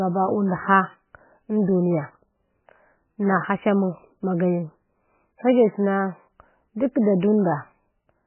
shugaba undha un duniya na hasha mau magayang kagech na duk dadunda